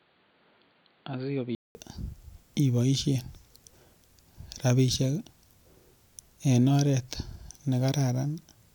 asikobit iboisien rabisiek en oret nekararan